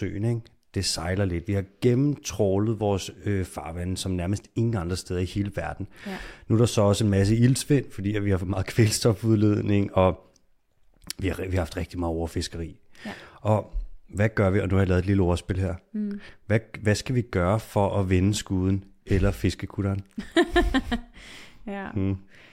ikke? det sejler lidt. Vi har gennemtrålet vores øh, farvande, som nærmest ingen andre steder i hele verden. Ja. Nu er der så også en masse ildsvind, fordi vi har for meget kvælstofudledning, og vi har, vi har haft rigtig meget overfiskeri. Ja. Og hvad gør vi? Og nu har jeg lavet et lille ordspil her. Mm. Hvad, hvad skal vi gøre for at vende skuden eller fiskekutteren? ja. Mm.